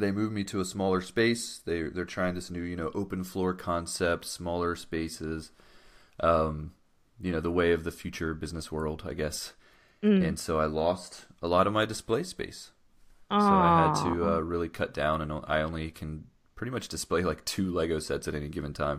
they moved me to a smaller space. They they're trying this new, you know, open floor concept, smaller spaces. Um, you know, the way of the future business world, I guess. Mm. And so I lost a lot of my display space. Aww. So I had to uh, really cut down, and I only can pretty much display like two Lego sets at any given time.